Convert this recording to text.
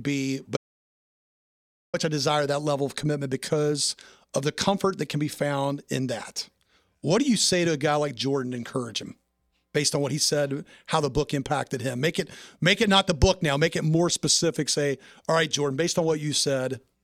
be, but much I desire that level of commitment because of the comfort that can be found in that. What do you say to a guy like Jordan to encourage him based on what he said, how the book impacted him? Make it make it not the book now, make it more specific. Say, all right, Jordan, based on what you said.